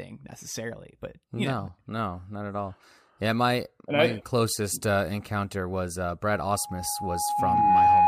thing necessarily, but no, know. no, not at all. Yeah, my my I, closest uh, encounter was uh, Brad Ausmus was from mm-hmm. my mm.